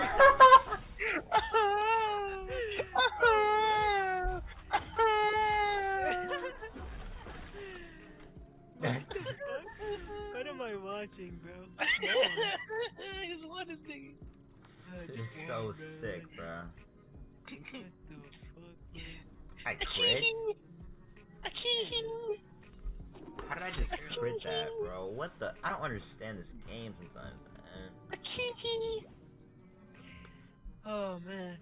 what am I watching, bro? He's one is thinking. You're so bro. sick, bro. I quit. How did I just quit that, bro? What the? I don't understand this game sometimes, man. Oh man,